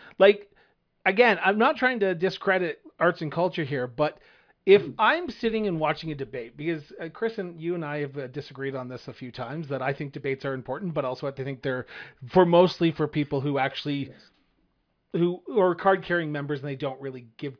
Like, again, I'm not trying to discredit arts and culture here, but if I'm sitting and watching a debate, because uh, Chris and you and I have uh, disagreed on this a few times, that I think debates are important, but also I think they're for mostly for people who actually yes who are card carrying members and they don't really give